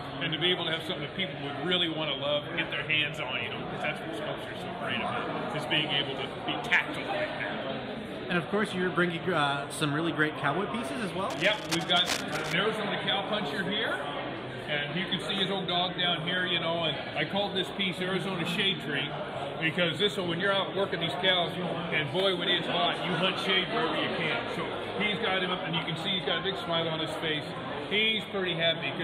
and to be able to have something that people would really want to love, get their hands on, you know, because that's what sculpture's about is being able to be tactile like that. And of course, you're bringing uh, some really great cowboy pieces as well. Yep, we've got Nero from the cowpuncher here, and you can see his old dog down here, you know, and I called this piece Arizona Shade Tree because this one, when you're out working these cows, and boy, when it's hot, you hunt shade wherever you can. So he's got him up, and you can see he's got a big smile on his face. He's pretty happy because